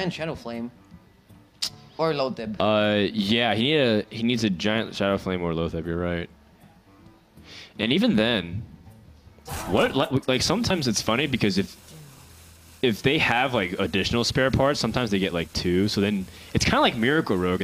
shadow flame or Loatheb. Uh, yeah, he need uh, a, he needs a giant Shadow Flame or Loatheb. You're right. And even then, what like, like sometimes it's funny because if if they have like additional spare parts, sometimes they get like two. So then it's kind of like Miracle Rogue